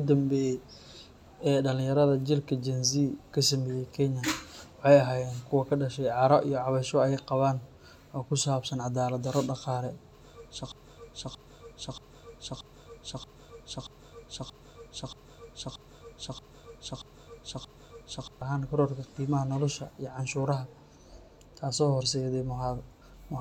dambeeyay ee ay dhalinyarada jiilka Gen-Z ka sameeyeen Kenya waxay ahaayeen kuwo ka dhashay caro iyo cabasho ay qabaan oo ku saabsan cadaalad-darro dhaqaale, shaqo ahaan kororka qiimaha nolosha iyo canshuuraha, taasoo horseeday